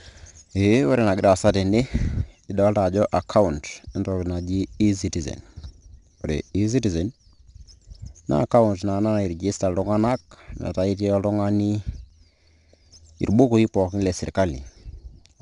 Eeeh ore enagira aasa tene idolta ajo account entoki naji ezitizen ore ezitizen[cs naa account naaji nairegista iltung'anak metaa itii oltung'ani irbukui pookin le sirkali